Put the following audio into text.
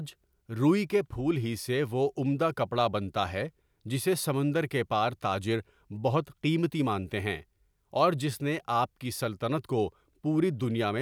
روئی کے پھول ہی سے وہ عمدہ کپڑا بنتا ہے جسے سمندر کے پار تاجر بہت قیمتی مانتے ہیں، اور جس نے آپ کی سلطنت کو پوری دنیا میں